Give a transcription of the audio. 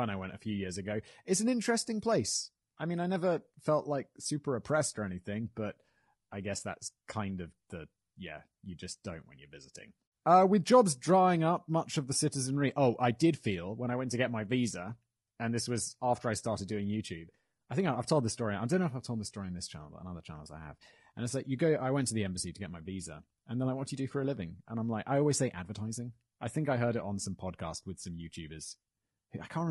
and I went a few years ago. It's an interesting place. I mean, I never felt like super oppressed or anything, but I guess that's kind of the, yeah, you just don't when you're visiting. Uh, with jobs drying up, much of the citizenry. Oh, I did feel when I went to get my visa, and this was after I started doing YouTube. I think I've told this story. I don't know if I've told this story in this channel, but on other channels I have. And it's like you go. I went to the embassy to get my visa, and then I. like, "What do you do for a living?" And I'm like, "I always say advertising." I think I heard it on some podcast with some YouTubers I can't